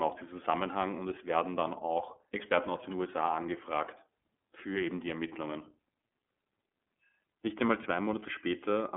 auch dieser Zusammenhang und es werden dann auch Experten aus den USA angefragt für eben die Ermittlungen. Nicht einmal zwei Monate später,